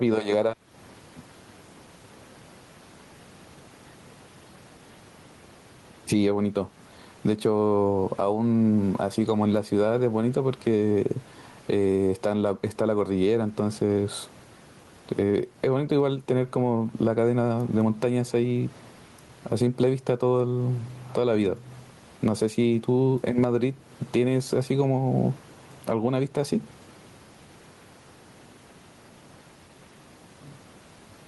rápido llegar a... Sí, es bonito. De hecho, aún así como en la ciudad es bonito porque eh, está, en la, está la cordillera, entonces eh, es bonito igual tener como la cadena de montañas ahí a simple vista todo el- toda la vida. No sé si tú en Madrid tienes así como alguna vista así.